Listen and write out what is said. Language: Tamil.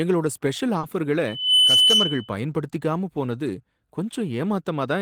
எங்களோட ஸ்பெஷல் ஆஃபர்கள கஸ்டமர்கள் பயன்படுத்திக்காம போனது கொஞ்சம் ஏமாத்தமா